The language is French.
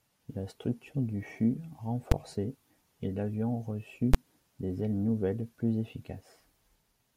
La structure du fut renforcée et l'avion reçut des ailes nouvelles plus efficaces.